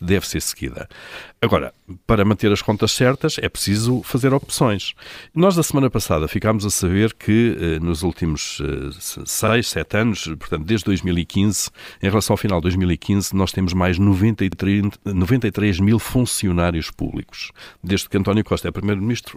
deve ser seguida. Agora, para manter as contas certas é preciso fazer opções. Nós, da semana passada, ficámos a saber que eh, nos últimos 6, eh, 7 anos, portanto, desde 2015, em relação ao final de 2015, nós temos mais 93, 93 mil funcionários públicos. Desde que António Costa é Primeiro-Ministro,